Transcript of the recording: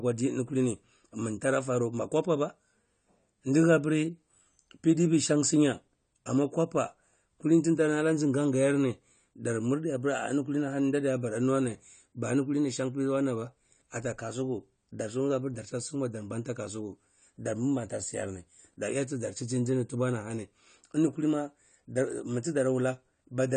akwa dieni kulini mom tara faru ba kwapa ba? Ndi hahpirri pdp shan sinya amma kwapa kulini tin tara hana jig an-gaa ni dar murda apir ah eni kulini ahani dadiabara eni wani ba eni kulini shan ata kasukwu dar sankga dar ta sumn wa dark a banta kasukwu dar bbanta shiyar ni, dar yati dar tsi-tsi ndeh tubwani ahani eni kalini ma dar miti dar wuleh ba